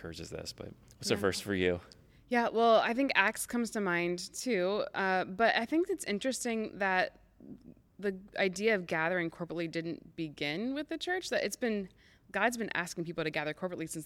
encourages this. But what's yeah. first verse for you? Yeah, well, I think Acts comes to mind too. Uh, but I think it's interesting that the idea of gathering corporately didn't begin with the church, that it's been God's been asking people to gather corporately since